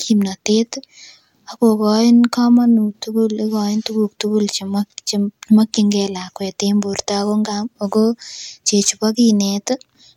kimnatet ih akokoi. Komanut tugul chemokienge lakuet en borta ako chechu bo kinet